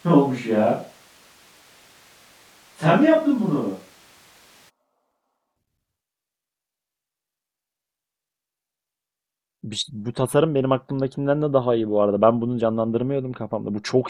iyi olmuş ya. Sen mi yaptın bunu? Bir ş- Bu tasarım benim aklımdakinden de daha iyi bu arada. Ben bunu canlandırmıyordum kafamda. Bu çok